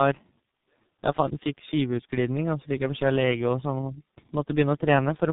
jeg fan fikk skiveutglidning og så fikk jeg beskjed av lege og sånn om å måtte begynne å trene for